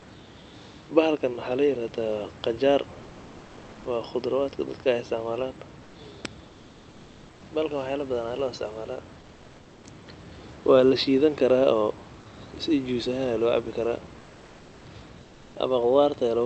Bahalkan waxa layirahda qajaar wa cudarta dadka isticmalan, bahalkan faido badan ayu leyaha. Walashidani karaa ama qudarta aya